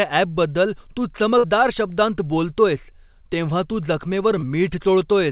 ॲपबद्दल तू चमकदार शब्दांत बोलतोयस तेव्हा तू जखमेवर मीठ चोळतोयस.